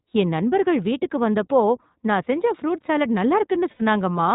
என் நண்பர்கள் வீட்டுக்கு வந்தப்போ, நான் செஞ்ச ஃப்ரூட் சாலட் நல்லாருக்குன்னு சொன்னாங்கம்மா...